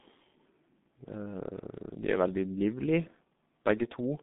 De er veldig livlig begge to.